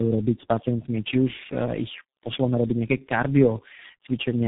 robiť s pacientmi, či už e, ich pošleme robiť nejaké kardio cvičenia,